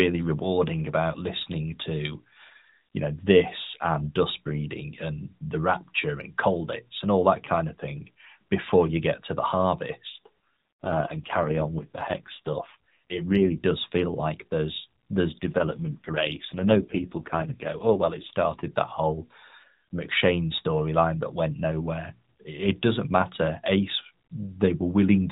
really rewarding about listening to, you know, this and dust breeding and the rapture and colditz and all that kind of thing before you get to the harvest uh, and carry on with the hex stuff. It really does feel like there's there's development for Ace, and I know people kind of go, "Oh well, it started that whole McShane storyline that went nowhere." It doesn't matter. Ace they were willing